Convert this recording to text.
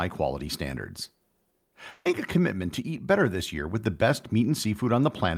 quality standards. Make a commitment to eat better this year with the best meat and seafood on the planet